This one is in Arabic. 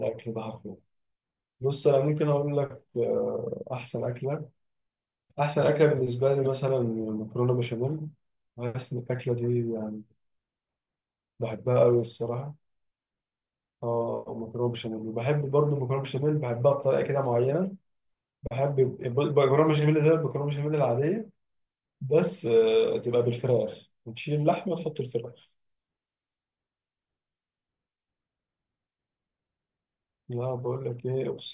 الأكل ده حرفيا بص أنا ممكن أقول لك آه، أحسن أكلة أحسن أكلة بالنسبة لي مثلا مكرونة بشاميل بحس إن الأكلة دي يعني بحبها أوي الصراحة اه مكرونه بشاميل وبحب برضه المكرونه بشاميل بحبها بطريقه كده معينه بحب الب- المكرونه بشاميل زي المكرونه بشاميل العاديه بس آه، تبقى بالفراخ وتشيل اللحمة تحط الفراخ لا بقول لك ايه اقسم